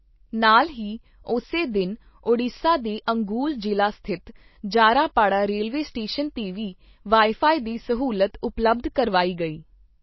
ਨਾਲ ਹੀ, ਉਸੇ ਦਿਨ ਉਡੀਸ਼ਾ ਦੇ ਅਂਗੁਲ ਜ਼ਿਲ੍ਹਾ ਸਥਿਤ ਜਾਰਾਪਾੜਾ ਰੇਲਵੇ ਸਟੇਸ਼ਨ ਤੇ ਵੀ ਵਾਈ ਫਾਈ ਦੀ ਸਹੂਲਤ ਉਪਲੱਬਧ ਕਰਵਾਈ ਗਈ।